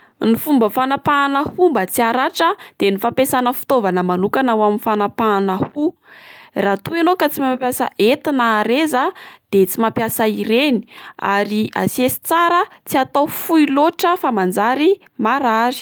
Ny fomba fanapahana hoho mba tsy haratra de ny fampiasana fitaovana manokana ho an'ny fanapahana hoho. raha toa ianao ka tsy mahay mampiasa hety na hareza de tsy mampiasa ireny ary asesy tsara tsy atao fohy loatra fa manjary marary.